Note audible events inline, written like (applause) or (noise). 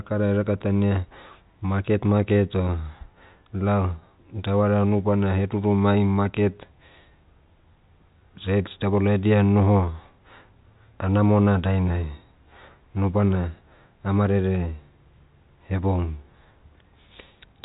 kara erakatania, maket maket o, lao, davara unubana heduru mai maket. (unintelligible) dabalao edia noho, anamona dainai, nubana, amarere, heboum.